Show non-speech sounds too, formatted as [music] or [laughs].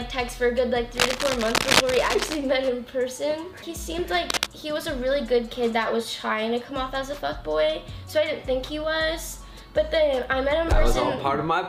text for a good like three to four months before we actually [laughs] met in person. He seemed like he was a really good kid that was trying to come off as a fuck boy, so I didn't think he was. But then I met him in person. That was all part of my